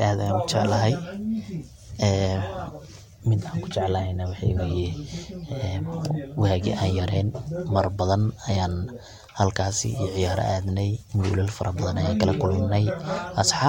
ad ayan ujeclahay, ee midan kujeclahay na waxaa weye ee wagin an yareen mar badan ayan halkaasi iyo ciyaara adnay ,gulal badan ayan kala kulanay, asxab